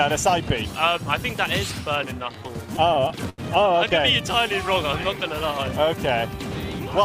know, the side B? Um, I think that is burning knuckle. Oh, oh, okay. I could be entirely wrong. I'm not gonna lie. Okay. Well,